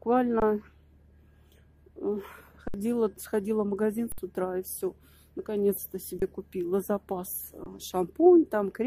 буквально э, ходила, сходила в магазин с утра и все. Наконец-то себе купила запас э, шампунь, там крем